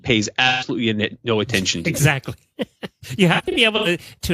pays absolutely no attention to you. Exactly. you have to be able to to